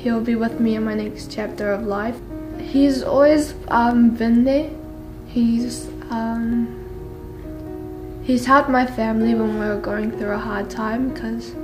He'll be with me in my next chapter of life. He's always um, been there. He's um, He's helped my family when we were going through a hard time because